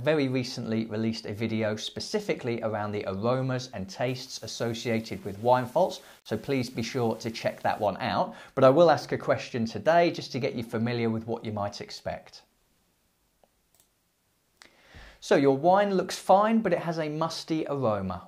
very recently released a video specifically around the aromas and tastes associated with wine faults, so please be sure to check that one out. But I will ask a question today just to get you familiar with what you might expect. So your wine looks fine, but it has a musty aroma.